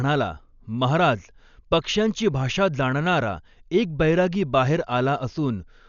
म्हणाला, महाराज, पक्ष्यांची भाषा जाणणारा एक बैरागी बाहेर आला आसून,